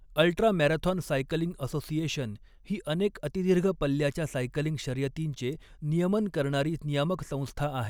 ultra marathon cycling association' ही अनेक अतिदीर्घ पल्ल्याच्या सायकलिंग शर्यतींचे नियमन करणारी नियामक संस्था